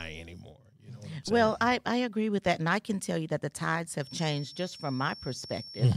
anymore. You know well, I, I agree with that. And I can tell you that the tides have changed just from my perspective mm-hmm.